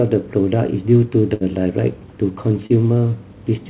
of the product is due to the direct to consumer